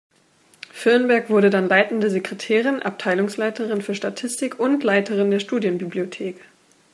Firnberg wurde dann leitende Sekretärin, Abteilungsleiterin für Statistik und Leiterin der Studienbibliothek.